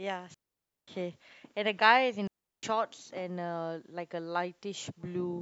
ya okay and the guy is in shorts and uh like a lightish blue